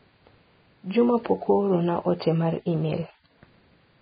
Juma pok oorona ote mar imel